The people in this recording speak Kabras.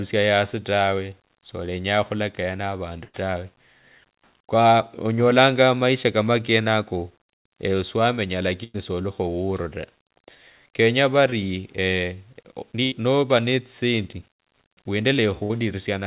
yasi tawe solenya. solenya khulakaya navandu tawe. Kwaa onyolanga amaisha kama akenako, ekee siwamenya lakini solukho huru ta. kenya vari nova netsisendi wendeleye okhuulilisiana